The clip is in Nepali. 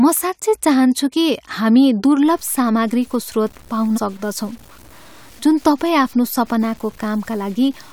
म साँच्चै चाहान्छु कि हामी दुर्लभ सामग्रीको स्रोत पाउन सक्दछौँ जुन तपाईँ आफ्नो सपनाको कामका लागि